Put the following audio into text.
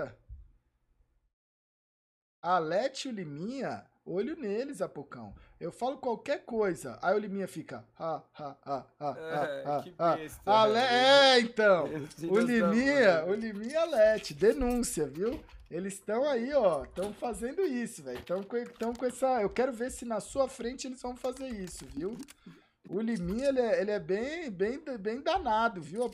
A Leti Liminha, Olho neles, Apocão. Eu falo qualquer coisa. Aí o Liminha fica. Ha, ha, ha, ha, é, ha, que besta. Ha. É, então. O Liminha, né? o Liminha Lete, denúncia, viu? Eles estão aí, ó, estão fazendo isso, velho. Estão com, com essa. Eu quero ver se na sua frente eles vão fazer isso, viu? O Liminha, ele é, ele é bem, bem, bem danado, viu,